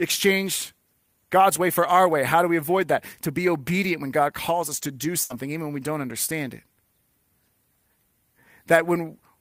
exchange God's way for our way. How do we avoid that? To be obedient when God calls us to do something, even when we don't understand it. That when